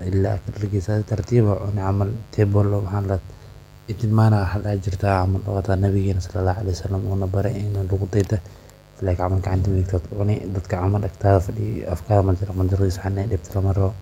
ilaa aad kadargeyso adhi tartiib ayaa cuni camal, wax ihtimaam ladoho ayaa jirtaa oo xitaa nabigeena salalahu aleihi wasalam uu nabare in lagu daydo, gacanta midigta ayaa kucuni, dadka aktaada fadiyo inaay afkaaga iyo saxantaada dibto lama rabo,